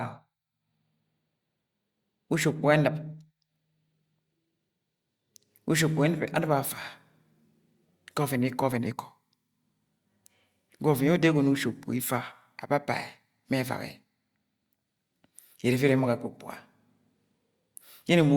ushi ukpuga ẹntip, ushi ukpuga anṫp afa gọ ọvẹn ikọ, ọvẹn ikọ, ga ọvẹn yẹ odo ẹgọnọ ushi ukpuga ifa ababẹ ma ẹvak ẹ, iri ifi ireb mọ ga Ake ukpuga. Yẹnẹ ma